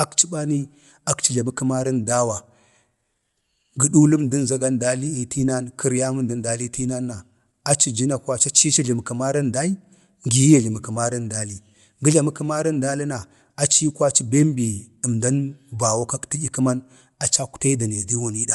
akci bani akci əmdan za gə ji dali ii tinan aci jəna kwaci a ci ajləma kəmarən dagi gi ye yajləmə kəmarən dali, gə jləmə kəmarən dali na ci yii kwaci bem be əmdan bawo kan tədyə kəman aci akwtayi da nee diwun ii